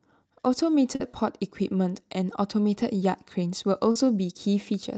automated port equipment and automated yard cranes will also be key features